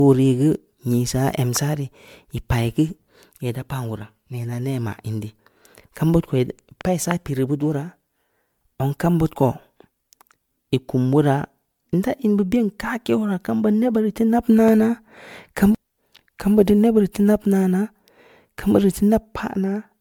o rii geu, nyisa em sa ri, ii pai geu, ii ya ii da pan woraa, nena ne ma in di, kam bud ko pa ii sa piri beud, ong kambud ko, ii kum woraa, nda in beud ben kake woraa, kambeud di nebbud ii teu nab nanna-kambeud di nebbud ii teu nab nanna, kambud ii teu nab paan aa,